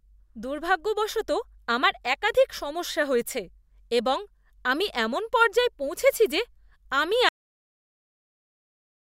দুর্ভাগ্যবশত আমার একাধিক সমস্যা হয়েছে এবং আমি এমন পর্যায়ে পৌঁছেছি যে আমি